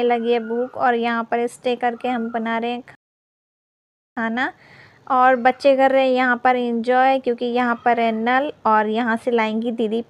लगी है भूख और यहाँ पर स्टे करके हम बना रहे हैं खाना और बच्चे कर रहे हैं यहाँ पर इंजॉय क्योंकि यहाँ पर है नल और यहाँ से लाएंगी दीदी